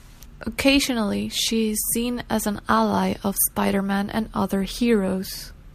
Occasionally, she is seen as an ally of Spider-Man and other heroes.